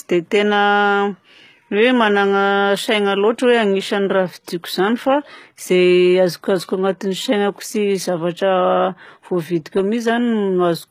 dia tegna hoe managna saina loatra hoe hanisa ny raha vidiko zany a, fa zay azokazoko agnatin'ny sainako sy zavatra voavidiko eo mi zany no azoko